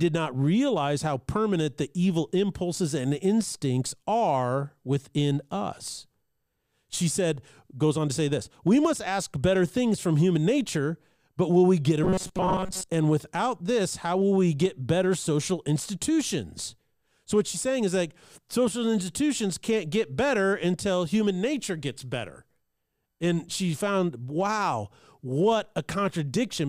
did not realize how permanent the evil impulses and instincts are within us. She said, goes on to say this We must ask better things from human nature, but will we get a response? And without this, how will we get better social institutions? So, what she's saying is like social institutions can't get better until human nature gets better. And she found, wow, what a contradiction